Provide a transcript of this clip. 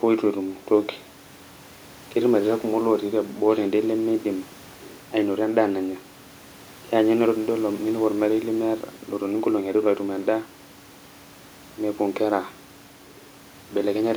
itu etum toki. Ketii irmareita kumok lotii boo tede limiidim ainoto endaa nanya, keanye nidol ninepu ormarei lemeeta otoni nkolong'i are itu etum endaa, ninepu nkera ibelekenyate